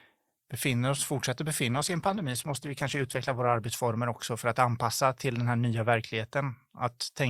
befinner oss, fortsätter befinna oss i en pandemi så måste vi kanske utveckla våra arbetsformer också för att anpassa till den här nya verkligheten. Att